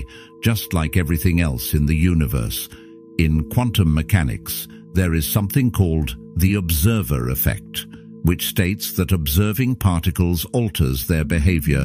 just like everything else in the universe. In quantum mechanics, there is something called the observer effect, which states that observing particles alters their behavior